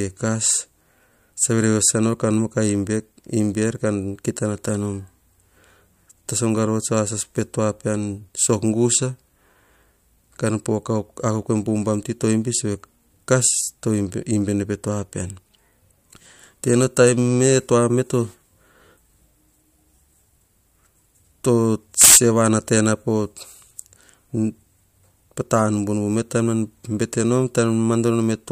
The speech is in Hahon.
kas tsa verevere vasasa nor kamana ka imbi er. Kan kita nata nom. Taso gaga rova tso asas pe tua pean sok kusa. Ka poka akuk eim po hbam ti to imbi sove kas to imbi e tua pean. Tene o taim me tua me tsoe vanata ena pa tanubu nubu taim bete tenom. mamadonom atua